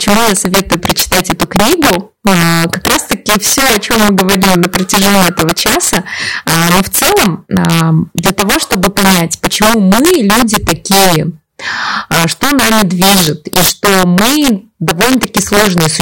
почему я советую прочитать эту книгу, а, как раз-таки все, о чем мы говорили на протяжении этого часа, а, но в целом для того, чтобы понять, почему мы люди такие, а, что нами движет, и что мы довольно-таки сложные